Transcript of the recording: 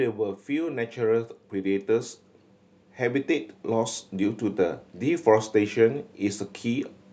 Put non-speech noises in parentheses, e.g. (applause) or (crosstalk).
they were few naturals predators habitat loss due to (unintelligible) deforestation is a key